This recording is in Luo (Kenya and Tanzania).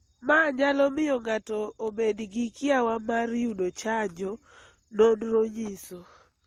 ma nyalo miyo ng�ato obed gi kiawa mar yudo chanjo, nonrono nyiso.